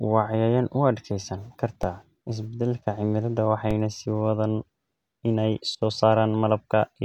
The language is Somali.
waa cayayaan u adkeysan karta isbedelka cimilada waxayna sii wadaan inay soo saaraan malabka